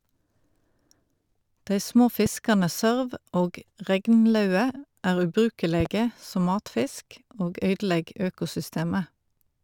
Dei små fiskane sørv og regnlaue er ubrukelege som matfisk og øydelegg økosystemet.